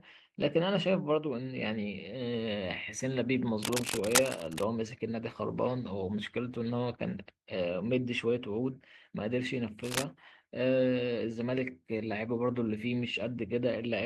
لكن انا شايف برضو ان يعني آه، حسين لبيب مظلوم شويه اللي هو مسك النادي خربان ومشكلته ان هو كان آه، مدي شويه وعود ما قدرش ينفذها آه، الزمالك اللعيبه برضو اللي فيه مش قد كده اللعيبه